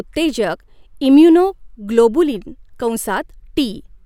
उत्तेजक इम्युनोग्लोबुलिन कंसात टी.